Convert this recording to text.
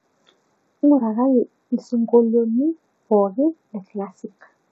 ng'urakaki ilsiongolioni pooki le classic